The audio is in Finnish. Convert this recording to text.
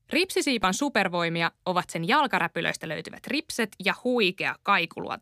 Ripsisiipan supervoimia ovat sen jalkaräpylöistä löytyvät ripset ja huikea